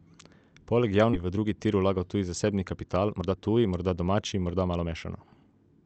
Poleg javnega bi v drugi tir vlagal tudi zasebni kapital, morda tuji, morda domači, morda malo mešano.